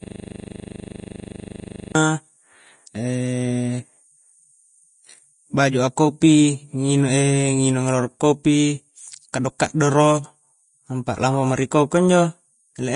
ma a'baju a kopi nginung a rolo kopi kaddo'-kaddoro nampa lampa ma ri koko injo